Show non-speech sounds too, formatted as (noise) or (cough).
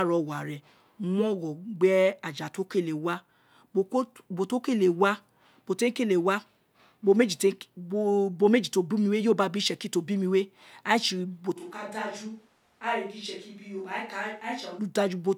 ara owa re, mu ogho gbe aya ti wo kelé wa bo tu wo keté wa, ubo ti ei kele wa ubo meji (unintelligible) gbano itsekiri ti o bo mi mi wé, itsekiri biri yoruba aghan éé sé oludaju ubo